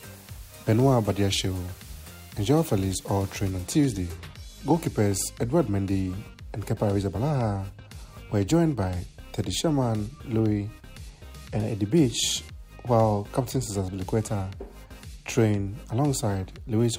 Benoit Badiashile, and Felix all trained on Tuesday. Goalkeepers Edouard Mendy and Kepa Arrizabalaga were joined by Teddy Sharman, Louis, and Eddie Beach, while Captain Cesar Azpilicueta trained alongside Lewis